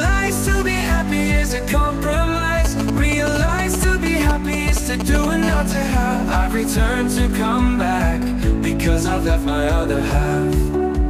to be happy is a compromise Realize to be happy is to do and not to have I've returned to come back Because I've left my other half